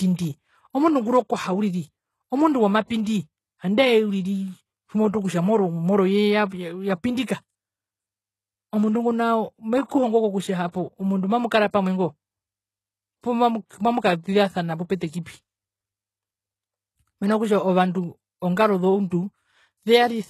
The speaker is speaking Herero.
omundu ngurokoha uriri omundu womapindi andae uriri tjimoutu okutja moro omoroye yapindika omundu ngo nao mekuhongo kutja omundu mamukara pamwe ngo, poo mamukatizasana pupetekipi mena kutja ovandu ozongaro ziundu zeyarisa